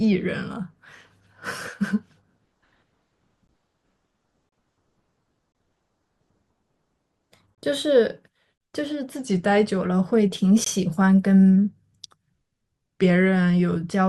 人了，就是就是自己待久了会挺喜欢跟别人有交